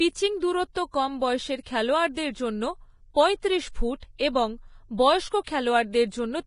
pitching দূরত্ব কম বয়সের খেলোয়াড়দের জন্য পঁয়ত্রিশ ফুট এবং বয়স্ক খেলোয়াড়দের জন্য